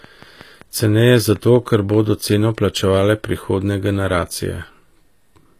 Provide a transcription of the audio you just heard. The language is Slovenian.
Ceneje zato, ker bodo ceno plačevale prihodnje generacije.